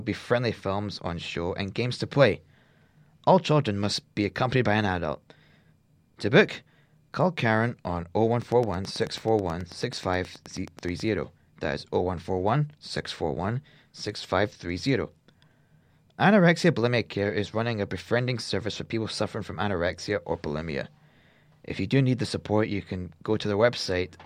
be friendly films on show and games to play. All children must be accompanied by an adult. To book, call Karen on 0141 641 6530. That is 0141 641 6530. Anorexia Bulimia Care is running a befriending service for people suffering from anorexia or bulimia. If you do need the support, you can go to their website,